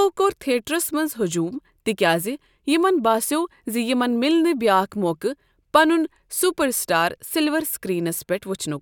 کوٚر تھیٹرَس منٛز ہجوٗم، تِکیٛازِ یِمَن باسیو زِ یِمَن مِلنہٕ بیٛاکھ موقعہٕ پنُن سپر سٹار سلور سکرینس پٮ۪ٹھ ؤچھنُک